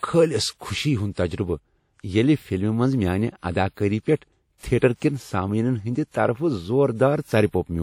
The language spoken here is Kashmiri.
خٲلص خوشی ہُند تجربہٕ ییٚلہ فلمہ منٛز میانِہ اداکٲری پیٹھ تھیٹر کین سامعینن ہٕندِ طرفہٕ زوردار ژَرِپوٚپ میُول۔